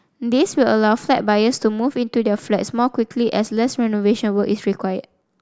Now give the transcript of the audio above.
this will allow flat buyers to move into their flats more quickly as less renovation work is required